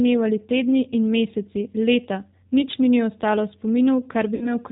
minevali tedni in meseci, leta, nič mi ni ostalo v spominu, kar me